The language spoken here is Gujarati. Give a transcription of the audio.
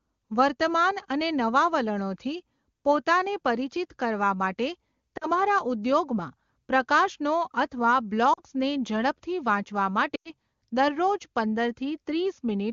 વર્તમાન અને નવા વલણોથી પોતાને પરિચિત કરવા માટે તમારા ઉદ્યોગમાં પ્રકાશનો અથવા બ્લોગ્સને ઝડપથી વાંચવા માટે દરરોજ પંદરથી ત્રીસ મિનિટ